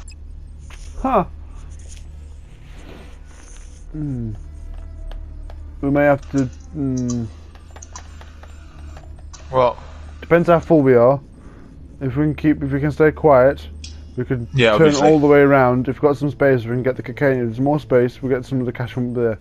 ha. Hmm. We may have to. Hmm. Well, Depends how full we are. If we can keep, if we can stay quiet, we can yeah, turn obviously. all the way around. If we've got some space, we can get the cocaine. If there's more space, we we'll get some of the cash from there.